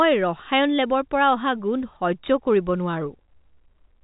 মই ৰসায়ন লেবৰ পৰা অহা গোন্ধ সহ্য কৰিব নোৱাৰো।